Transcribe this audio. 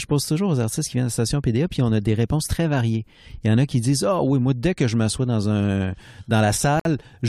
je pose toujours aux artistes qui viennent à la station PDA, puis on a des réponses très variées. Il y en a qui disent, ah oh, oui, moi, dès que je m'assois dans un, dans la salle,